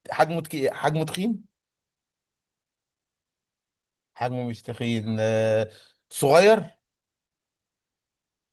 حجمه تك- حجمه تخين حجمه مش تخين آه صغير